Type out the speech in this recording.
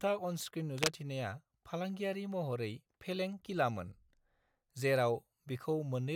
on screen नुजाथिनाया फालांगियारि महरै फेलें किलामोन, जेराव बिखौ मोननै